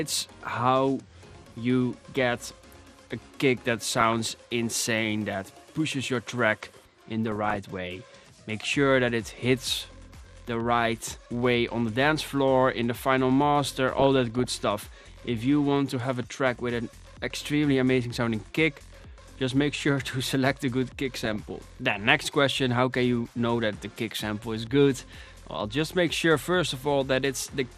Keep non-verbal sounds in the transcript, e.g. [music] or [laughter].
it's how you get a kick that sounds insane, that pushes your track in the right way. Make sure that it hits the right way on the dance floor, in the final master, all that good stuff. If you want to have a track with an extremely amazing sounding kick, just make sure [laughs] to select a good kick sample. Then next question, how can you know that the kick sample is good? Well, just make sure first of all that it's the